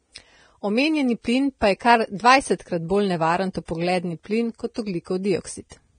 Omenjeni plin pa je kar dvajsetkrat bolj nevaren toplogredni plin kot ogljikov dioksid.